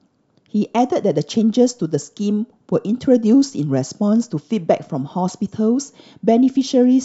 he add that the changes to the scheme were introduce in response to feedback from hospitals beneficiaries